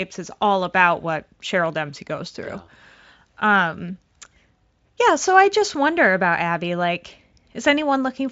tapes is all about what Cheryl Dempsey goes through. Yeah. Um, yeah, so I just wonder about Abby. Like, is anyone looking